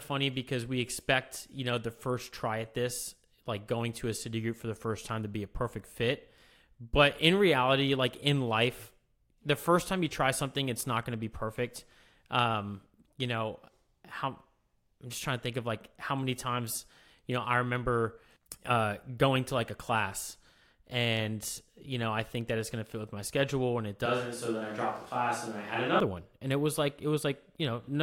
funny because we expect, you know, the first try at this, like going to a city group for the first time to be a perfect fit. But in reality, like in life, the first time you try something, it's not going to be perfect. Um, you know, how I'm just trying to think of like how many times, you know, I remember uh, going to like a class and you know i think that it's going to fit with my schedule and it doesn't so then i drop the class and i add another one and it was like it was like you know no